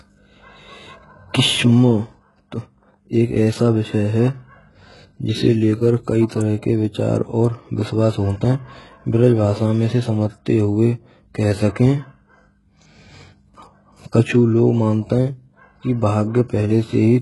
Kismat ek aisa vishay hai jise lekarkai tarah ke vichar aur vishwas hote hain brij bhasha mein se samajhte hue kah saken. Kachhu log mante hain ki bhagya pahle se hi